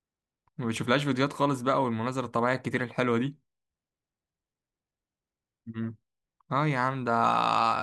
ما بتشوفلهاش فيديوهات خالص بقى والمناظر الطبيعية الكتير الحلوة دي مم. اه يا عم ده